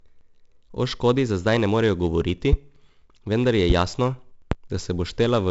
O škodi za zdaj ne morejo govoriti, vendar je jasno, da se bo štela